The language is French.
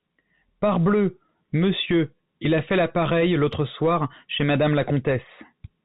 Parbleu ! monsieur, il a fait la pareille, l’autre soir, chez madame la comtesse.